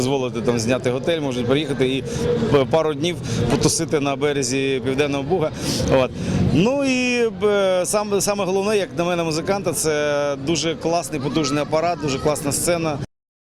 дозволити там зняти готель, можуть приїхати і пару днів потусити на березі Південного Буга. От. Ну і саме головне, як на мене музиканта це дуже класний, потужний апарат, дуже класна сцена.